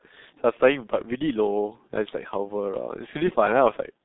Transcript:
I was flying but really low like it's hover around it's really fun then I was like